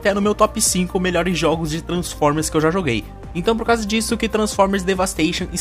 até no meu top 5 melhores jogos de Transformers que eu já joguei. Então por causa disso que Transformers Devastation